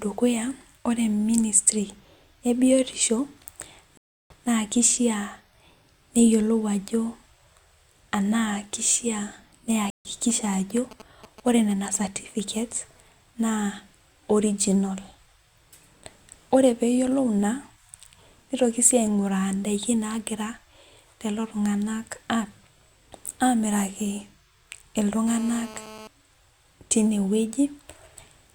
edukuya ,ore ministry ebiotishio naa kishaa neyiolou ajo tenaakishaa neyiolou ajo ore nena certificates naa original ore pee eyiolou ina, nitoki sii ainguraa ndaiki nagira lelo tunganak amiraki iltunganak tineweji,